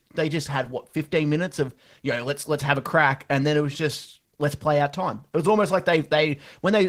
they just had what 15 minutes of you know let's let's have a crack, and then it was just let's play our time. It was almost like they they when they